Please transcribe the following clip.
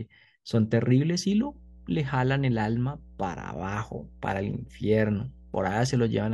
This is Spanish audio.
son terribles y lo le jalan el alma para abajo, para el infierno. Por allá se lo llevan